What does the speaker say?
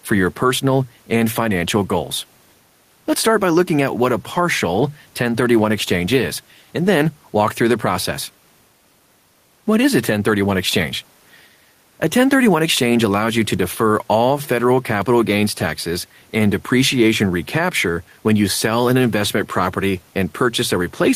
for your personal and financial goals. Let's start by looking at what a partial 1031 exchange is, and then walk through the process. What is a 1031 exchange? A 1031 exchange allows you to defer all federal capital gains taxes and depreciation recapture when you sell an investment property and purchase a replacement